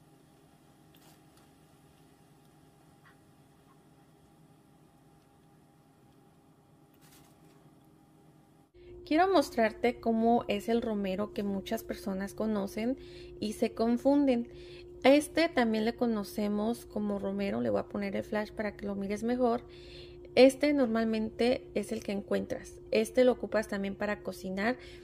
Quiero mostrarte cómo es el romero que muchas personas conocen y se confunden. A este también le conocemos como romero, le voy a poner el flash para que lo mires mejor. Este normalmente es el que encuentras. Este lo ocupas también para cocinar,